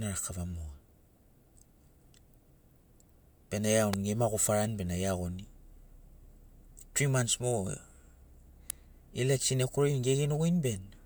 lakava moga bena iagoni gema gofarani bena iagoni tri mants mogo ileksin ekorini gegenogoini benamo